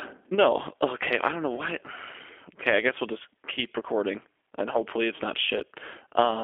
No. Okay. I don't know why. Okay. I guess we'll just keep recording and hopefully it's not shit. Um,